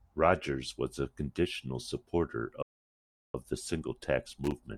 Rogers was a conditional supporter of the Single Tax Movement